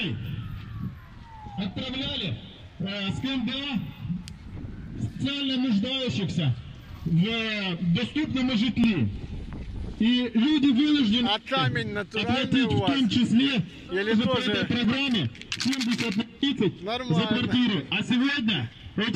отправляли э, с КМДА специально нуждающихся в доступному житлі. И люди вынуждены... А камень натуральный в том числе Или уже тоже... по этой программе 70 30 Нормально. за квартиру. А сегодня эти